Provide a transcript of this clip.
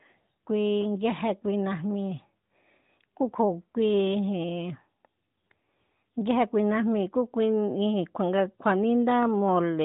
kui nguieje kui najmi kú kju kui ijin nguieje kui najmi kú kui ijin kju nga kjuanindá mole